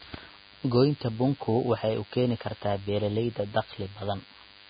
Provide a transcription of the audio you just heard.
Goynta bunku waxay u keeni kartaa beeralayda dakhli badan.